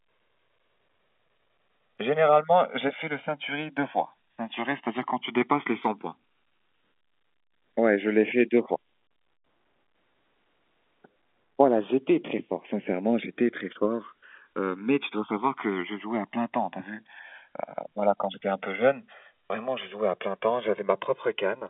généralement, j'ai fait le ceinturier deux fois. Ceinturier, c'est-à-dire quand tu dépasses les 100 points. Ouais, je l'ai fait deux fois. Voilà, j'étais très fort, sincèrement, j'étais très fort. Euh, mais tu dois savoir que je jouais à plein temps, t'as vu? Euh, voilà, quand j'étais un peu jeune, vraiment, je jouais à plein temps, j'avais ma propre canne.